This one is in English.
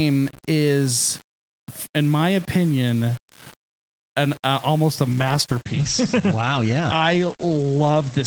is in my opinion an uh, almost a masterpiece wow yeah i love this